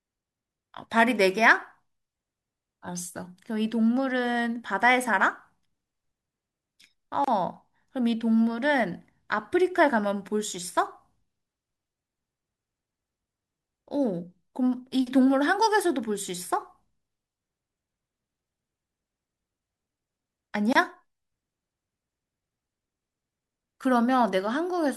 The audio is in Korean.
아, 발이 네 개야? 알았어. 그럼 이 동물은 바다에 살아? 어, 그럼 이 동물은 아프리카에 가면 볼 수 있어? 어, 그럼 이 동물 한국에서도 볼 수 있어? 아니야? 그러면 내가 한국에서